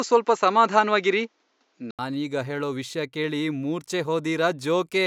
ಸ್ವಲ್ಪ ಸಮಾಧಾನ್ವಾಗಿರಿ! ನಾನೀಗ ಹೇಳೋ ವಿಷ್ಯ ಕೇಳಿ ಮೂರ್ಛೆ ಹೋದೀರ ಜೋಕೆ!